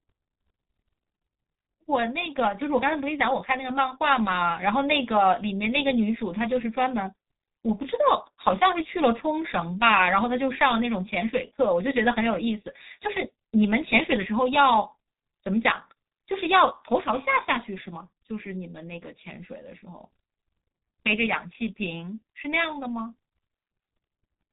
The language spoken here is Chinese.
我那个就是我刚才不跟你讲，我看那个漫画嘛，然后那个里面那个女主她就是专门，我不知道好像是去了冲绳吧，然后她就上了那种潜水课，我就觉得很有意思。就是你们潜水的时候要怎么讲，就是要头朝下下去是吗？就是你们那个潜水的时候背着氧气瓶是那样的吗？